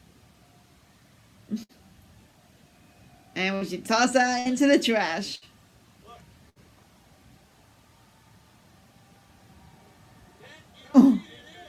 and we should toss that into the trash. Oh.